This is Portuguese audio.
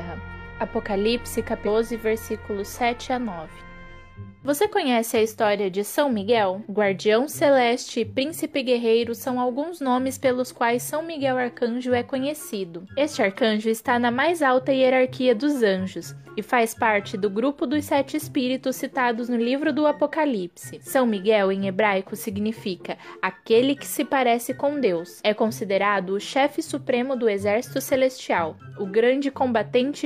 Apocalipse capítulo 12, versículos 7 a 9. Você conhece a história de São Miguel? Guardião Celeste e Príncipe Guerreiro são alguns nomes pelos quais São Miguel Arcanjo é conhecido. Este arcanjo está na mais alta hierarquia dos anjos e faz parte do grupo dos sete espíritos citados no livro do Apocalipse. São Miguel, em hebraico, significa aquele que se parece com Deus. É considerado o chefe supremo do exército celestial, o grande combatente